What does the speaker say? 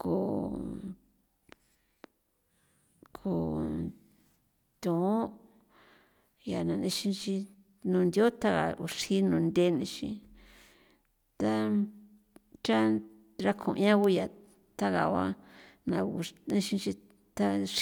ko konthon ya na nexin nchi nundio taga uxin nunthe nixin tan cha raku'ian guya tagaba nagos nixinxin tjanxin